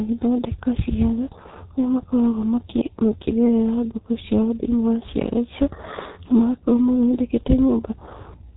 magĩthondeka ciaga, kũrĩa makoragwo makĩrerera ngũkũ ciao thĩinĩ wa ciaga icio, na magakorwo mathondekete nyũmba